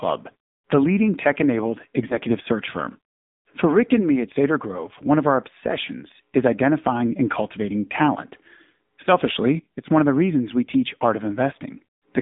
Club, the leading tech enabled executive search firm. For Rick and me at Cedar Grove, one of our obsessions is identifying and cultivating talent. Selfishly, it's one of the reasons we teach Art of Investing. The